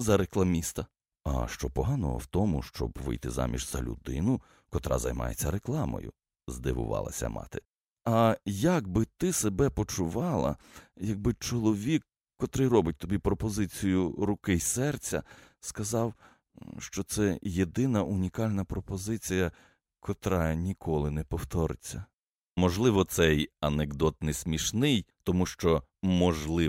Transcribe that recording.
за рекламіста. А що поганого в тому, щоб вийти заміж за людину, котра займається рекламою, здивувалася мати. А як би ти себе почувала, якби чоловік, котрий робить тобі пропозицію руки й серця, сказав, що це єдина унікальна пропозиція, котра ніколи не повториться? Можливо, цей анекдот не смішний, тому що, можливо,